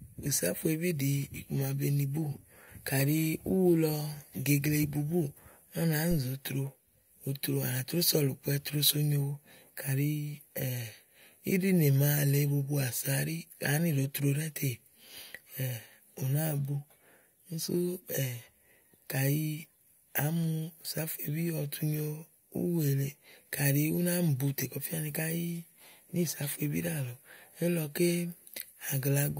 ìsáfuebí ɖìi iku ma bèé ni bu úwù. kàɖi uwu lɔ gèegle ibubúù. úni à nàá ni zòo tro otro, à nà tró so ɔ̀lùkpɛ tro so u nyowu, kàɖi iɖìi ni màa lèe bubúa sàɖi à ni ɖòo tro ɖɛ́ɛ́ tè ù nàáa bu. úni sú kayi àá mu ìsáfuebí ɔwɔ tu nyo úwù èle, kayi ú ná mì bu tè kɔ fía ni káyí níìsáfuebí ɖíàlɔɔ̀. elílɔké àglago